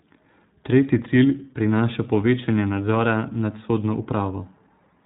Tretji cilj prinaša povečanje nadzora nad sodno upravo.